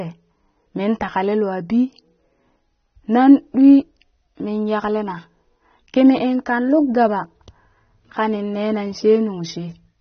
min takale lwaa bii nan dwi min yaklena kimi inkan luk gaba kanin nenan shee nuŋ shee,